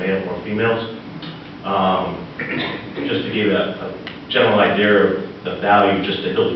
male or females. Um, just to give a, a, general idea of the value just to